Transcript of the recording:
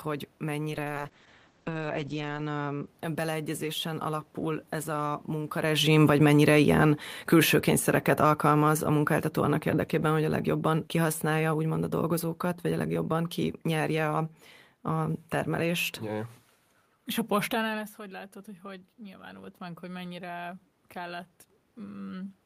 hogy mennyire egy ilyen beleegyezésen alapul ez a munkarezsim, vagy mennyire ilyen külső kényszereket alkalmaz a munkáltató annak érdekében, hogy a legjobban kihasználja úgymond a dolgozókat, vagy a legjobban nyerje a, a termelést. Yeah. És a postánál ezt hogy látod, hogy hogy nyilvánult meg, hogy mennyire kellett mm,